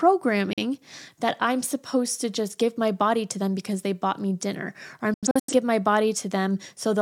programming that I'm supposed to just give my body to them because they bought me dinner, or I'm supposed to give my body to them so